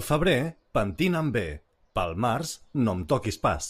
febrer, pentina'm bé; pel març, no em toquis pas.